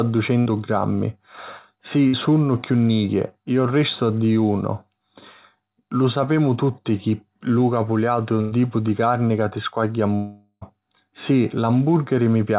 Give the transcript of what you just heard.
ducentu grammi. Si sunnu chiù nichi, iu restu dijunu. Lu sapemu tutti chi lu capuliatu è un tipu di carni ca ti squagghia 'n Sì, l'ambùrgheri mi